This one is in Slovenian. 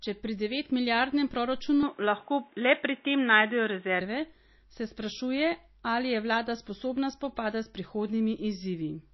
Če pri devetmilijardnem proračunu lahko le pri tem najdejo rezerve, se sprašuje, ali je vlada sposobna spopada s prihodnjimi izzivi.